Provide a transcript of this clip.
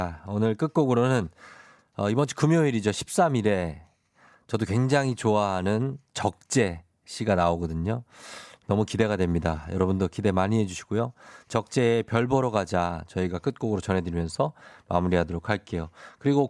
자, 오늘 끝곡으로는, 어, 이번 주 금요일이죠. 13일에 저도 굉장히 좋아하는 적재 씨가 나오거든요. 너무 기대가 됩니다. 여러분도 기대 많이 해주시고요. 적재의 별 보러 가자 저희가 끝곡으로 전해드리면서 마무리하도록 할게요. 그리고